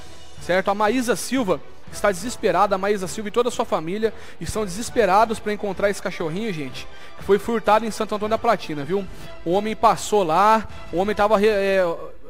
Certo? A Maísa Silva está desesperada, a Maísa Silva e toda a sua família estão desesperados para encontrar esse cachorrinho, gente, que foi furtado em Santo Antônio da Platina, viu? O homem passou lá, o homem estava é,